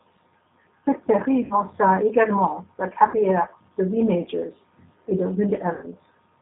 Cette série lança également la carrière de Lee Majors et de Linda Evans.